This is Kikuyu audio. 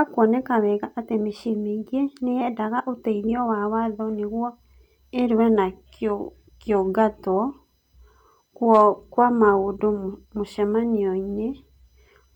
kuoneka wega atĩ mĩciĩ mĩingĩ nĩ yendaga ũteithio wa watho nĩguo irũe na kũingatwo kũu kwa andũ, mũcemanio nĩ